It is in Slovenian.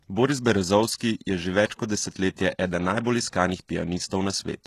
Boris Berezovski je že več kot desetletje eden najbolj iskanih pianistov na svetu.